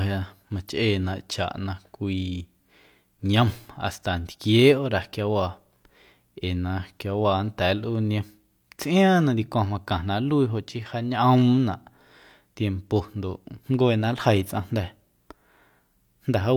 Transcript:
machꞌeenaꞌ na chaꞌ na cwii yom hasta ntquieeꞌ hora quiawaa ee na quiawaa nnda̱a̱ nlꞌuu na niom tsꞌiaaⁿ na ndicwaⁿ macaⁿnaꞌ nluii jo chii wjaañꞌoomnaꞌ tiempo ndoꞌ nncueeꞌ na nljeii tsꞌaⁿ jnda̱ jnda̱